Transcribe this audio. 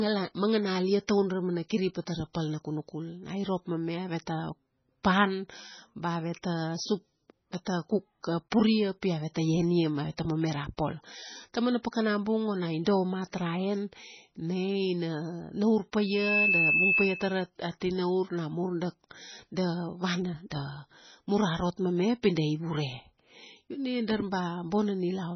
mangana lia vaken rauman managan kiripa tara pal ma kunukul. Na irop mame, aveta pan ba aveta sup, aveta cook, a puria pi aveta ian ia ma aveta mome ra polo. Tamana pakana bung ona i do mat ra en, na ina naur paia da vung paia tara, a tinaur namur da, da vana da mur ra rot mame pi da ivure. Na dar ba bona nilaun.